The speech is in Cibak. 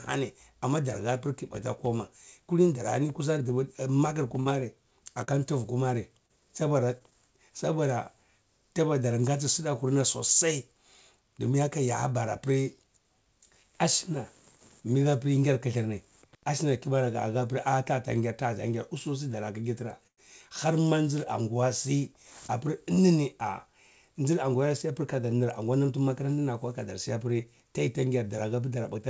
ahani amma dar hapr kibla ta kuma ini darani busan dubu makr kumara akan tufu kumara soboda soboda saboda dar nyati sita kuma sosai domin haka yaa bara apri ashna miyi hapr yin gi ngyar klhr ni ahma kiba ku da hapri a’a tagtk ngyar tagtangyar usu usu thra kgtra harm and anguwa si apri ini ni er azi anguwa yar si apr kadar nr anguwayar namti madar ni akwa ma kadar si apri tai targyar darya hapri dara ta